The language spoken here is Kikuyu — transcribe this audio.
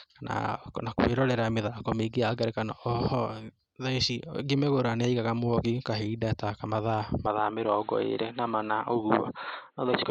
kana na kwĩrorera mĩthako mĩingĩ ya ngerekano, thaa ici ngĩmĩgũra nĩyaigaga mwaki kahinda ta mathaa mĩrongo ĩrĩ na mana ũguo no thaa ici